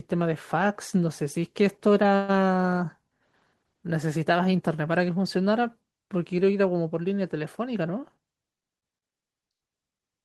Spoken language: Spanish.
sistema de fax, no sé si es que esto era... Necesitabas internet para que funcionara, porque creo que era como por línea telefónica, ¿no?